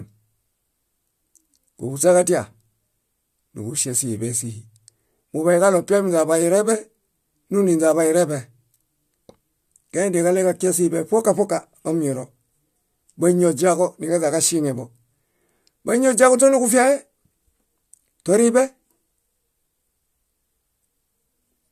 Kóhuśaġatia, nuġuŝesiḃe síhi. Muḃayuġaɭo piaḃinźe aḃayureḃe, noninźe aḃayureḃe. Kañadianiġaɭeġakia siḃe ṗoka ṗoka omiro, báñi oźiaġo niġaźaġaŝieŋeḃo. Báñi oźiaġo tóo niġufie, toriḃe.